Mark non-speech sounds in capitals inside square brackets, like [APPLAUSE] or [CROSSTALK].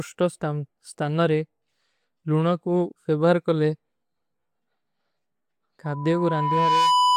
ସ୍ଥାନ୍ନରେ ଲୂନା କୋ ଫେବାର କଲେ [HESITATION] ଖାଧ୍ଯା କୋ ରାଂଧ୍ଯାରେ